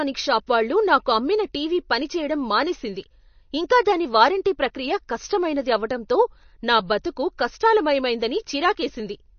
Shop వాళ్ళు నాకు అమ్మిన టీవీ పనిచేయడం మానేసింది, ఇంకా దాని వారంటీ ప్రక్రియ కష్టమైనది అవటంతో నా బతుకు కష్టాలమయమైందని చిరాకేసింది.